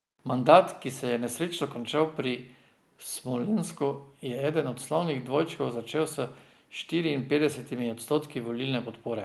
Mandat, ki se je nesrečno končal pri Smolensku, je eden od slavnih dvojčkov začel s štiriinpetdesetimi odstotki volilne podpore.